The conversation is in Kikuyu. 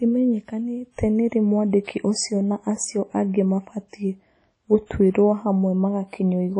Gũtĩmenyekanĩte nĩrĩ mwandĩki ũcio na acio angĩ mabatiĩ gũtwĩro hamwe magakinyio